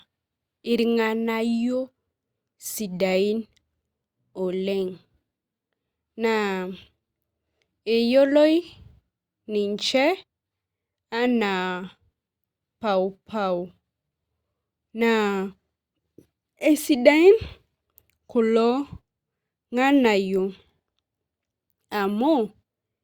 irnganyio sidain oleng , naa eyioloi ninche anaa pawpaw . Naa kesidain kulo nganayioamu